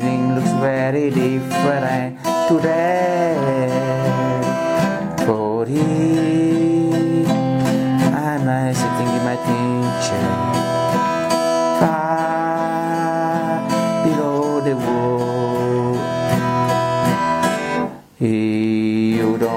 looks very different today